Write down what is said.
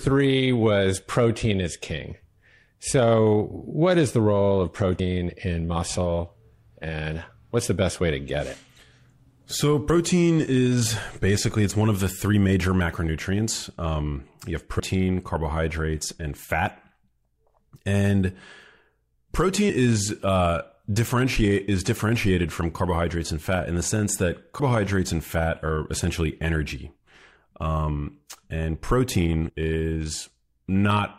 three was protein is king. So, what is the role of protein in muscle and what's the best way to get it? So, protein is basically it's one of the three major macronutrients. Um, you have protein, carbohydrates, and fat. And protein is uh, differentiate is differentiated from carbohydrates and fat in the sense that carbohydrates and fat are essentially energy, um, and protein is not